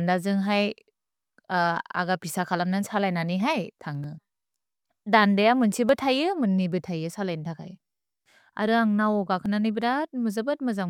दन्द जेन्ग् है अग पिस खलम् नन् सलै ननि है तन्ग। दन्द य मुन्त्से ब्ë थै इë, मुन्नि ब्ë थै इë, सलेन् थक इë। अर अन्ग् नौ ककन निप्रात् मुज ब्ëत् मुज